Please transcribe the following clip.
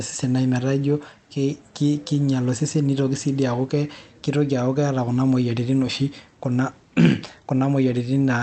osesen meeta ijo ki ki kinyal osesen, nitoki sii dii aaku ke kitoki aaku keeta kuna moyiaritin oshi kuna kuna moyiaritin naa